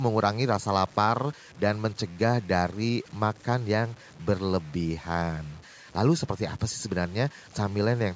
mengurangi rasa lapar dan mencegah dari makan yang berlebihan. Lalu seperti apa sih sebenarnya camilan yang